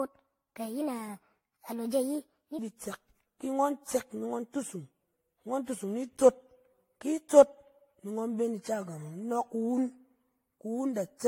kɛ ayin alawje ayi, ni di tsɛk. Ki ngɔn tsɛk ni ngɔn tusung. Ki ngɔn tusung ni tsot, ki tsot, ni ngɔn bi ni ca gam ngɔn i nɔɔk kuwun, kuwun da